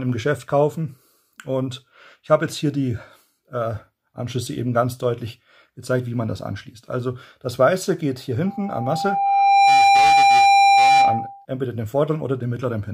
im Geschäft kaufen. Und ich habe jetzt hier die äh, Anschlüsse eben ganz deutlich gezeigt, wie man das anschließt. Also das Weiße geht hier hinten an Masse und das Gelbe geht vorne an entweder den vorderen oder den mittleren Pin.